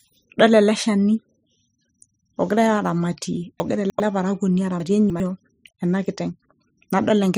idol ele shani ogirae aramatie ogira ele parakuoni aramatie nyoo ena kiteng nadol